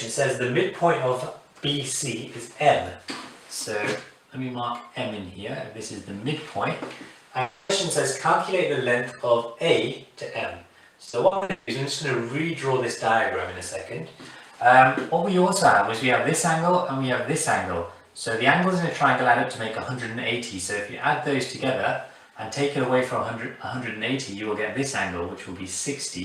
It says the midpoint of BC is M. So let me mark M in here. This is the midpoint. And question says calculate the length of A to M. So what I'm going to do is I'm just going to redraw this diagram in a second. Um, what we also have is we have this angle and we have this angle. So the angles in a triangle add up to make 180. So if you add those together, and take it away from 100, 180, you will get this angle, which will be 60